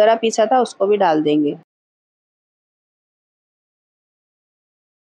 पीसा था उसको भी डाल देंगे